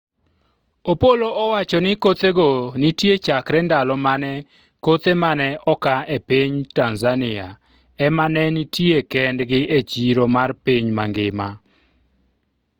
Opollo owacho ni kothego nitie chakre ndalo mane kothe mane oka e piny Tanzania ema ne nitie kendgi e chiro mar piny mangima